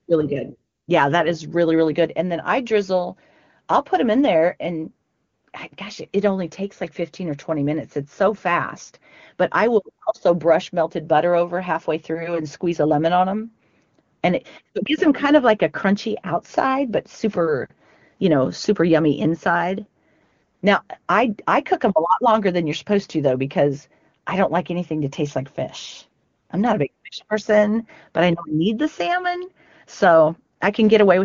really good. Yeah, that is really, really good. And then I drizzle, I'll put them in there and I- gosh, it only takes like 15 or 20 minutes. It's so fast. But I will also brush melted butter over halfway through and squeeze a lemon on them. And it, it gives them kind of like a crunchy outside, but super, you know, super yummy inside. Now, I I cook them a lot longer than you're supposed to though because I don't like anything to taste like fish. I'm not a big fish person, but I know I need the salmon, so I can get away with